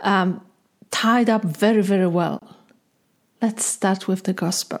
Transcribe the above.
um, tied up very, very well. Let's start with the gospel.